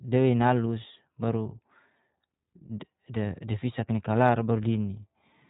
dawei nalus baru da da fisak ni kalar a baru dini,